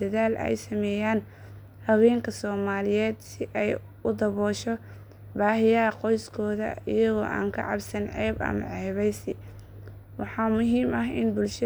dadaal ay sameeyaan haweenka Soomaaliyeed si ay u daboosho baahiyaha qoyskooda iyagoo aan ka cabsan ceeb ama ceebeysi. Waxaa muhiim ah in bulshada